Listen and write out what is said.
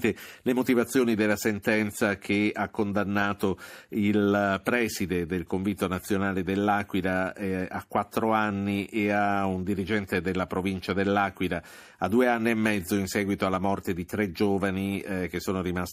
le motivazioni della sentenza che ha condannato il preside del Convito Nazionale dell'Aquila eh, a quattro anni e a un dirigente della provincia dell'Aquila a due anni e mezzo in seguito alla morte di tre giovani eh, che sono rimasti